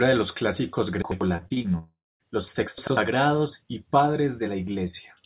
de los clásicos grecolatinos, los textos sagrados y padres de la Iglesia.